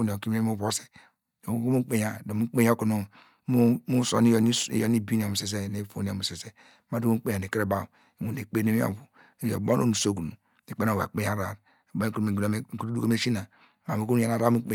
mu vuose mugunu okunu mu son iyor nu ibinyor mu sise mu iyor nu ifunyo, ma dor mu kpenya dor ikrikre baw iwane kpene mu inwin ovu, oyor ubo nu onu- urokun okpen okunu mova kpenyi ahrar nu kunu mi, mi kum duko mu esina mam oho nu uyan ahrar mu